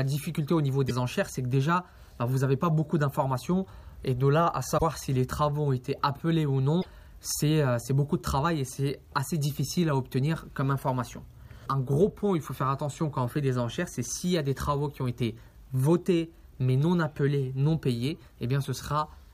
difficulté au niveau des enchères, c'est que déjà, bah, vous n'avez pas beaucoup d'informations. Et de là à savoir si les travaux ont été appelés ou non, euh, c'est beaucoup de travail et c'est assez difficile à obtenir comme information. Un gros point, il faut faire attention quand on fait des enchères, c'est s'il y a des travaux qui ont été votés mais non appelés, non payés, eh bien ce sera